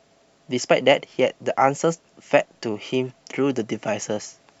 despite that he had the answers fed to him through the devices